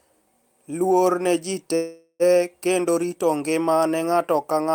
Luor ne ji te kendo rito ngima ne ng'ato ka